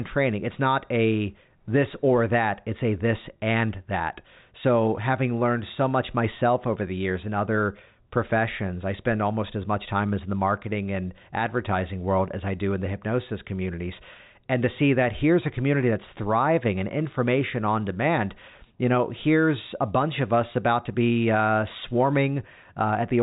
training, it's not a this or that, it's a this and that. So, having learned so much myself over the years and other professions. I spend almost as much time as in the marketing and advertising world as I do in the hypnosis communities. And to see that here's a community that's thriving and information on demand. You know, here's a bunch of us about to be uh, swarming uh, at the